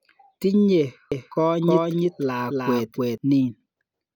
Tinye konyit lakwa nin.